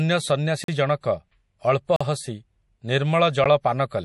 ଅନ୍ୟ ସନ୍ୟାସୀ ଜଣକ, ଅଳ୍ପ ହସି, ନିର୍ମଳ ଜଳ ପାନ କଲେ ।